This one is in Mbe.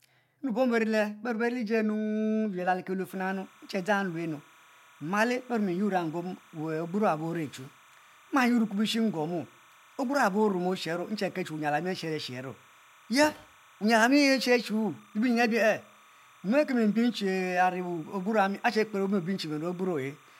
naue bom abe beme be nue beri lifi na iji lulo keue fina nu nche dzang nlue nu, male le bernu mi yuor ya njuom ogbio owabo ori chu ma yuor kubishi mguomo ogbuno owa bo oshero nche kel che wunyal ami asheri ashero ye wuyal ami yi sheli achu le binyin abie eh mom ami li ogbuo owami ashe arue mi mi ogbuo ohe